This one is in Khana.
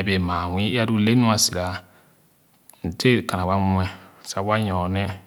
bee maa mioo’ e alu lenu asira m seen kana wa nulɛ sa wa nyone